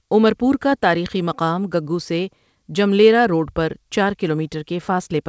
عمر پور کا تاریخی مقام گگو سے جملیر ا روڈ پر چار کلومیٹر کے فاصلے